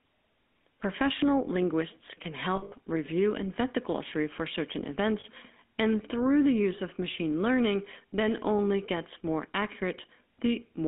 Professional linguists can help review and vet the glossary for certain events, and through the use of machine learning, then only gets more accurate the